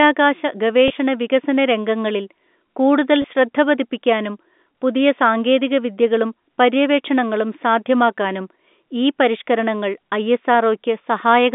ബഹിരാകാശ ഗവേഷണ വികസന രംഗങ്ങളില്‍ കൂടുതല്‍ ശ്രദ്ധ പതിപ്പിക്കാനും പുതിയ സാങ്കേതിക വിദ്യകളും പര്യവേക്ഷണങ്ങളും സാധ്യമാക്കാനും ഈ പരിഷ്കരണങ്ങള്‍ ഐഎസ്ആര്‍ ഒയ്ക്ക് സഹായകമാകും.